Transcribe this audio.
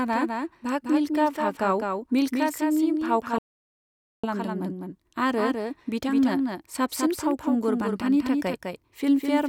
आख्तारा 'भाग मिल्खा भाग'आव मिल्खा सिंहनि फाव खालामदोंमोन आरो बिथांनो साबसिन फावखुंगुर बान्थानि थाखाय फिल्मफेयार